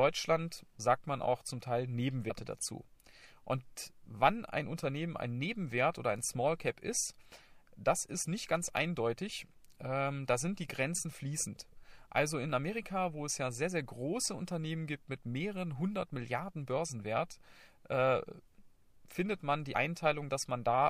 Deutschland sagt man auch zum Teil Nebenwerte dazu. Und wann ein Unternehmen ein Nebenwert oder ein Small Cap ist, das ist nicht ganz eindeutig ähm, da sind die Grenzen fließend. Also in Amerika, wo es ja sehr, sehr große Unternehmen gibt mit mehreren hundert Milliarden Börsenwert, äh, findet man die Einteilung, dass man da